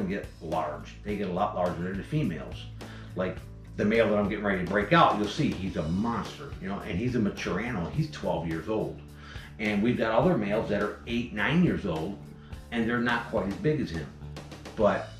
get large. They get a lot larger than the females. Like the male that I'm getting ready to break out, you'll see he's a monster, you know, and he's a mature animal. He's 12 years old. And we've got other males that are eight, nine years old, and they're not quite as big as him. But,